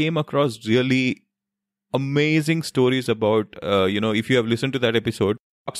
across really amazing stories about, uh, you know, if you have listened to that episode, talks